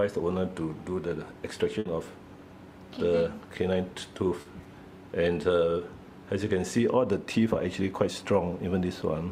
the owner to do the extraction of the canine, canine tooth and uh, as you can see all the teeth are actually quite strong even this one